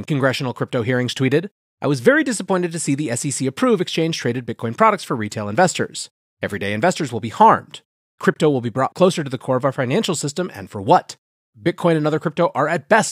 in congressional crypto hearings, tweeted I was very disappointed to see the SEC approve exchange traded Bitcoin products for retail investors. Everyday investors will be harmed. Crypto will be brought closer to the core of our financial system, and for what? Bitcoin and other crypto are at best